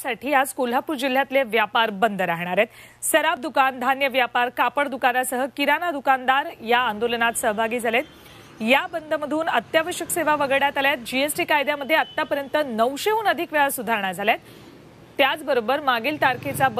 यासाठी आज कोल्हापूर जिल्ह्यातले व्यापार बंद राहणार आहेत सराब दुकान धान्य व्यापार कापड दुकानासह किराणा दुकानदार या आंदोलनात सहभागी झालेत या बंदमधून अत्यावश्यक सेवा वगळण्यात आल्या आहेत जीएसटी कायद्यामध्ये आतापर्यंत नऊशेहून अधिक वेळा सुधारणा आहेत त्याचबरोबर मागील तारखेचा